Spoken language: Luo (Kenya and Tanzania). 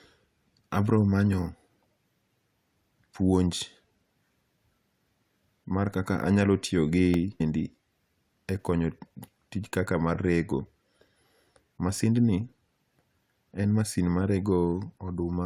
Abromanyo puonj, mar kaka anyalo tiyogi e konyo e tich kaka mar rego, masindni en masin marego oduma